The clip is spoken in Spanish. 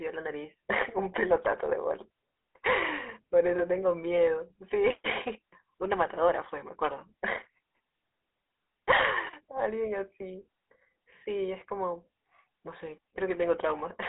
la nariz un pelotazo de bola. Por eso tengo miedo. Sí. Una matadora fue, me acuerdo. Alguien así. Sí, es como, no sé, creo que tengo trauma.